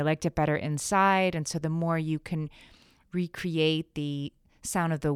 liked it better inside and so the more you can recreate the sound of the